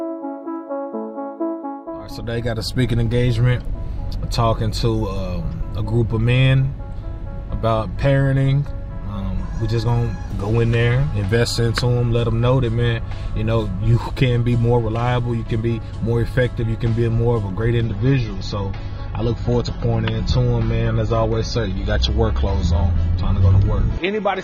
All right, so they got a speaking engagement, talking to uh, a group of men about parenting. Um, we just gonna go in there, invest into them, let them know that man, you know, you can be more reliable, you can be more effective, you can be more of a great individual. So I look forward to pouring into him, man. As I always say, you got your work clothes on, trying to go to work. Anybody